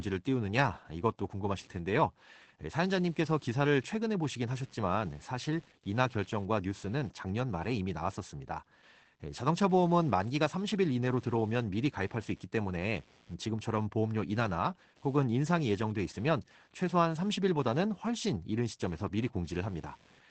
공지를 띄우느냐 이것도 궁금하실 텐데요. 예, 사연자님께서 기사를 최근에 보시긴 하셨지만 사실 인하 결정과 뉴스는 작년 말에 이미 나왔었습니다. 예, 자동차 보험은 만기가 30일 이내로 들어오면 미리 가입할 수 있기 때문에 지금처럼 보험료 인하나 혹은 인상이 예정돼 있으면 최소한 30일보다는 훨씬 이른 시점에서 미리 공지를 합니다.